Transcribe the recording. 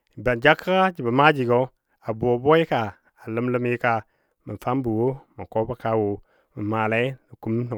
ban ja kəgga jəbɔ maajigɔ a buwa buwaai ka a ləm ləmi ka mə fambɔ wo mə kɔbɔ kaa wo mə maale nən kum nən